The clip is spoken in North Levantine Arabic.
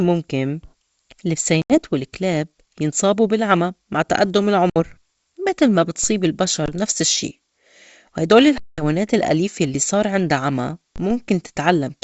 مُمكن البسينات و الكلاب بينصابو بالعمى مع تأدُّم العُمُر متل ما بتصيب البشر نفس الشّي وهيدول الحيوانات الأليفة الّي صار عندا عمى مُمكن تتعلّم